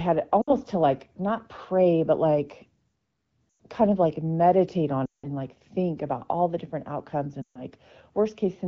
had almost to like not pray, but like kind of like meditate on and like think about all the different outcomes and like worst case